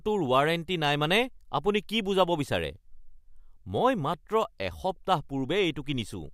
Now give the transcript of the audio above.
Warranty নাই মানে আপুনি কি বুজাব বিচাৰে? মই মাত্ৰ এসপ্তাহ পূৰ্বে এইটো কিনিছো!